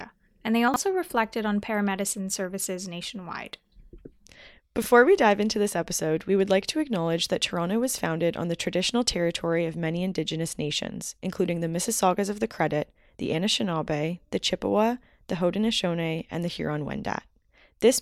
and they also reflected on paramedicine services nationwide. Before we dive into this episode, we would like to acknowledge that Toronto was founded on the traditional territory of many Indigenous nations, including the Mississaugas of the Credit, the Anishinaabe, the Chippewa, the Haudenosaunee, and the Huron Wendat. This